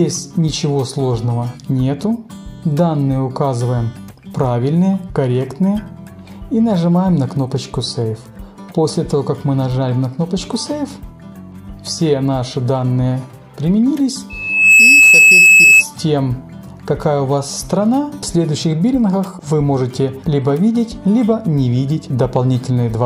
Здесь ничего сложного нету, Данные указываем правильные, корректные и нажимаем на кнопочку Save. После того, как мы нажали на кнопочку Save, все наши данные применились и в соответствии с тем, какая у вас страна, в следующих биллингах вы можете либо видеть, либо не видеть дополнительные